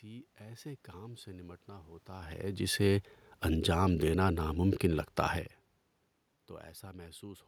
کسی ایسے کام سے نمٹنا ہوتا ہے جسے انجام دینا ناممکن لگتا ہے تو ایسا محسوس